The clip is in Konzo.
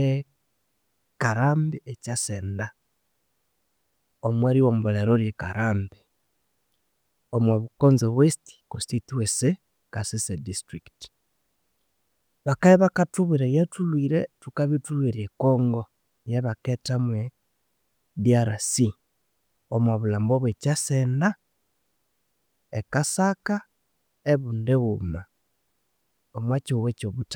nye karambi ekyasenda omwarighomboleru rye karambi, omwa bukonzo west constituency, kasese district. Bakabakathubwira eyathulwire thukabya ithulwire e congo eyabaketha mwe DRC omwabulhambu obwekyasenda, e kasaka, ebundighuma, omwakyihughu